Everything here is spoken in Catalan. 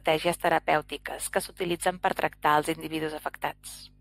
d'estratègies terapèutiques que s'utilitzen per tractar als individus afectats.